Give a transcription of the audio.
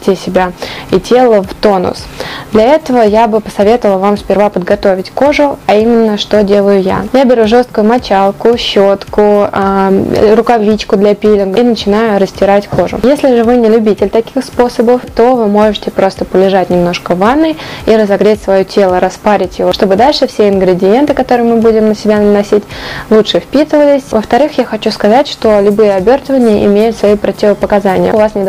себя и тело в тонус. Для этого я бы посоветовала вам сперва подготовить кожу, а именно, что делаю я. Я беру жесткую мочалку, щетку, а, рукавичку для пилинга и начинаю растирать кожу. Если же вы не любитель таких способов, то вы можете просто полежать немножко в ванной и разогреть свое тело, распарить его, чтобы чтобы дальше все ингредиенты, которые мы будем на себя наносить, лучше впитывались. Во-вторых, я хочу сказать, что любые обертывания имеют свои противопоказания. У вас не